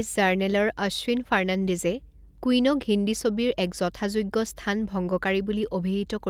জাৰ্নেলৰ অ'শ্বিন ফাৰ্ণাণ্ডেজে কুইনক হিন্দী ছবিৰ এক যথাযোগ্য স্থান ভংগকাৰী বুলি অভিহিত